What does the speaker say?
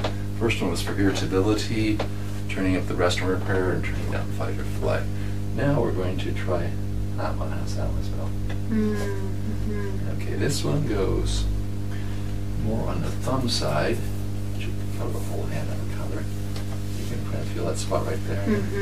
First one was for irritability, turning up the rest and repair, and turning down fight or flight. Now we're going to try that one. How's that one smell? Mm -hmm. Okay, this one goes more on the thumb side, which would cover the whole hand on the color. You can kind of feel that spot right there. Mm